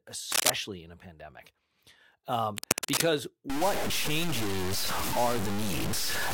especially in a pandemic, um, because what changes are the needs?